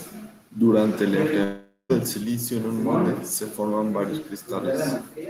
Durante el enfriamiento del silicio en un molde, se forman varios cristales.